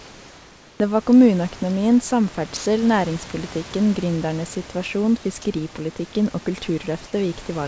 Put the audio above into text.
Det var kommuneøkonomien, samferdsel, næringspolitikken, gründernes situasjon, fiskeripolitikken og kulturløftet vi gikk til